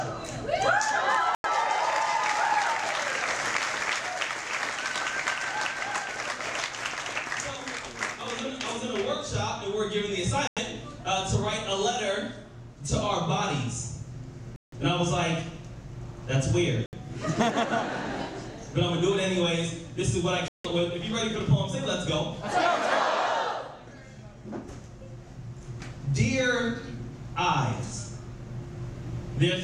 was in a workshop and we are given the assignment uh, to write a letter to our bodies. And I was like, that's weird. but I'm gonna do it anyways. This is what I up with. If you're ready for the poem, say let's go. Let's go. Dear eyes, there are